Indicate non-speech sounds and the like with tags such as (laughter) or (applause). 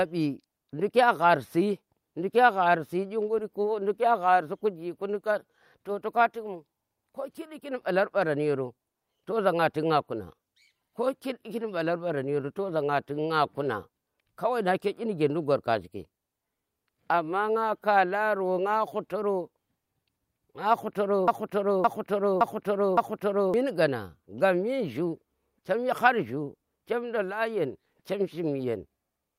gabbi na dukkyen ghar si dukkyen gharsi dyi gurku duukyen gharsi kuji ku kuji to to ka tik mu (unintelligible) ki ɗiki ni ɓaalar mbaran yero toh za nga tik nga kuna, koki di ki ni balar mbaran yero zu to za nga tik nga kuna kawai nake inuge dukk gwar ka shiki amma nga kalaro nga hutaro, nga hutoro min gana, gap mi jhuu chem chem ndola yen chem shim yen.